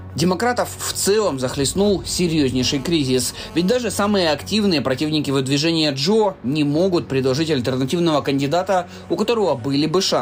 Демократов в целом захлестнул серьезнейший кризис, ведь даже самые активные противники выдвижения Джо не могут предложить альтернативного кандидата, у которого были бы